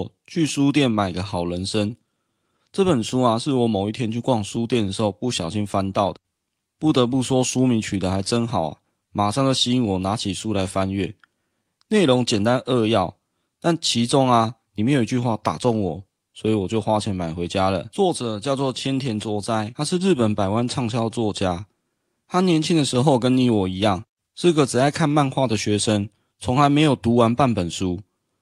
《去书店买个好人生》。这本书啊，是我某一天去逛书店的时候不小心翻到的。不得不说，书名取得还真好，马上就吸引我拿起书来翻阅。内容简单扼要，但其中啊，里面有一句话打中我，所以我就花钱买回家了。作者叫做千田卓哉，他是日本百万畅销作家。他年轻的时候跟你我一样，是个只爱看漫画的学生，从来没有读完半本书。